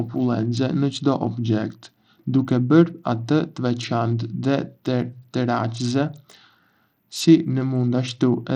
opulence në çdo objekt, duke e bërë atë të veçantë dhe tërheçëse, si në modë ashtu